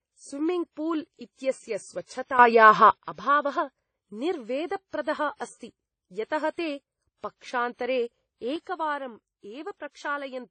Swimming pool इत्यस्य स्वच्छतायाः अभावः निर्वेदप्रदः अस्ति, यतः ते पक्षान्तरे एकवारम् एव प्रक्षालयन्ति।